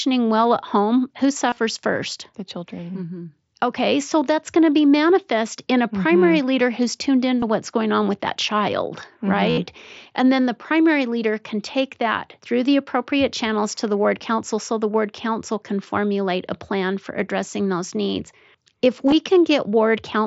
functioning well at home, who suffers first? The children. Mm-hmm. Okay, so that's going to be manifest in a primary mm-hmm. leader who's tuned into what's going on with that child, mm-hmm. right? And then the primary leader can take that through the appropriate channels to the ward council so the ward council can formulate a plan for addressing those needs. If we can get ward